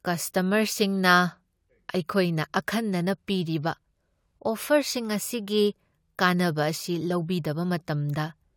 ꯀꯁꯇꯃꯔꯁꯤꯡꯅ ꯑꯩꯈꯣꯏꯅ ꯑꯈꯟꯅꯅ ꯄꯤꯔꯤꯕ ꯑꯣꯐꯔꯁꯤꯡ ꯑꯁꯤꯒꯤ ꯀꯥꯟꯅꯕ ꯑꯁꯤ ꯂꯧꯕꯤꯗꯕ ꯃꯇꯝꯗ